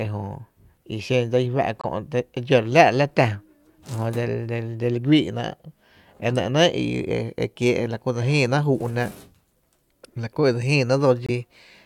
e jö i xen dsa i fá’ kö’ e dxó re láá’ra la tⱥ jö e dseli güii’na e nɇ ‘néé’ ii e la ku dsa jïi ná’ juu’ jnáá’ la ku dse jïi náá’ dsóo dxii